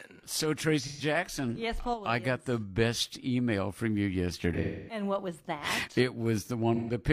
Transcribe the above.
So, Tracy Jackson. Yes, Paul Williams. I got the best email from you yesterday. And what was that? It was the one a